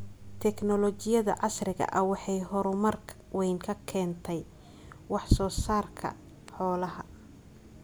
Tignoolajiyada casriga ah waxay horumar weyn ka keentay wax soo saarka xoolaha.